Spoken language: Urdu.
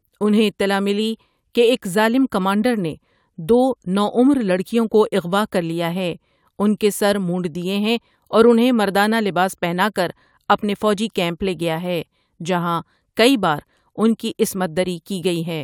انہیں اطلاع ملی کہ ایک ظالم کمانڈر نے دو نو عمر لڑکیوں کو اغواہ کر لیا ہے، ان کے سر مونڈ دئے ہیں اور انہیں مردانہ لباس پہنا کر اپنے فوجی کیمپ لے گیا ہے جہاں کٸی بار ان کی عصمت دری کی گٸی ہیں ۔